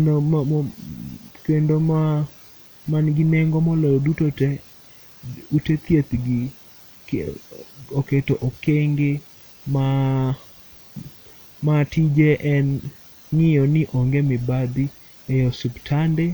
Kendo man gi nengo moloyo duto te ute thieth gi oketo okenge matije en ng'iyo ni onge moibadhi e osiptande